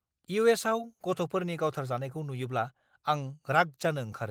इउ.एस.आव गथ'फोरनि गावथारजानायखौ नुयोब्ला आं राग जानो ओंखारो!